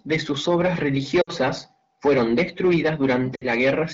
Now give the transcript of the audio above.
de sus obras religiosas fueron destruidas durante la Guerra